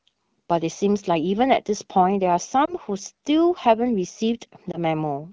but it seems like even at this point there are some who still haven't received the memo